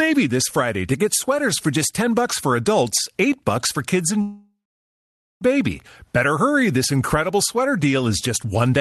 Navy this Friday to get sweaters for just 10 bucks for adults, 8 bucks for kids and baby. Better hurry, this incredible sweater deal is just one